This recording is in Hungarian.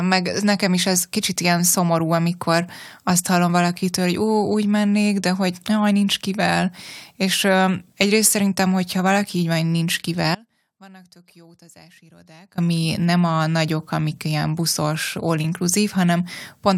meg nekem is ez kicsit ilyen szomorú, amikor azt hallom valakitől, hogy ó, úgy mennék, de hogy jaj, nincs kivel. És ö, egyrészt szerintem, hogyha valaki így van, nincs kivel, ami nem a nagyok, amik ilyen buszos, all-inclusive, hanem pont